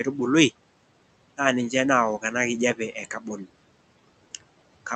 enkaitubului naa ninche naok ena enkijape e carbon